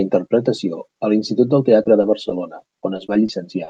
interpretació a l'Institut del Teatre de Barcelona, on es va llicenciar.